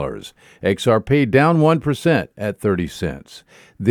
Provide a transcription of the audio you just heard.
XRP down 1% at 30 cents.